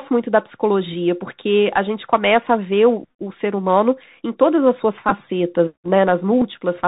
muito da psicologia, porque a gente começa a ver o, o ser humano em todas as suas facetas, né? Nas múltiplas